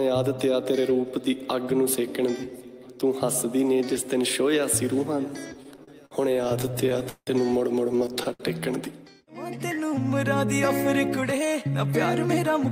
ਆਦਤ ਆ ਤੇਰੇ ਰੂਪ ਦੀ ਅੱਗ ਨੂੰ ਸੇਕਣ ਦੀ ਤੂੰ ਹੱਸਦੀ ਨੇ ਜਿਸ ਦਿਨ ਸ਼ੋਇਆ ਸੀ ਰੂਹਾਂ ਹੁਣ ਆਦਤ ਆ ਤੈਨੂੰ ਮੁੜ ਮੁੜ ਮੱਥਾ ਟੇਕਣ ਦੀ ਤੈਨੂੰ ਮਰਾ ਦੀ ਆਫਰ ਕੁੜੇ ਨਾ ਪਿਆਰ ਮੇਰਾ